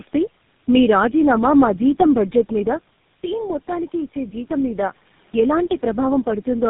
చూస్తే, మీ రాజీనామా మా జీతం బడ్జెట్ మీద, టీమ్ మొత్తానికి ఇచ్చే జీతం మీద ఎలాంటి ప్రభావం పడుతుందో